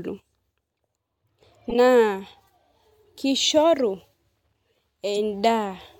naa kishoru endaa